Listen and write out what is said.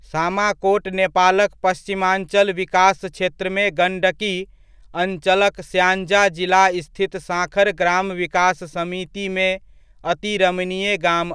सामाकोट नेपालक पश्चिमाञ्चल विकास क्षेत्रमे गण्डकी अञ्चलक स्याङ्जा जिला स्थित साँखर ग्राम विकास समितिमे अति रमणीय गाम